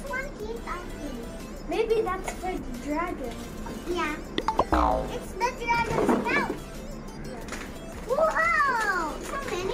one piece, Maybe that's the dragon. Yeah. It's the dragon's mouth. Whoa! So many